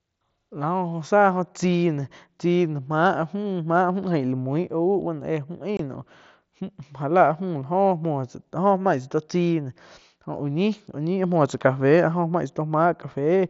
la oh jo záh oh tsih chih no máh áh mju, máh mju ain la mui auh bá no éh ain nauh mu ja la müh la joh tóh jo main tsá to chih jó uh ñi, uh ñi, muoh tsá café main tsá tó máh café